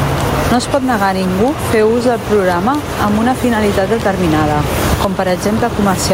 No es pot negar a ningú fer ús del programa amb una finalitat determinada, com per exemple comercial